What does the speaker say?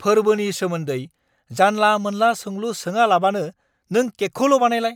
फोर्बोनि सोमोन्दै जानला-मोनला सोंलु सोङालाबानो नों केकखौल' बानायलाय!